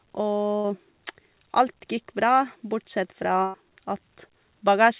Og alt gikk bra, bortsett fra at bagasjen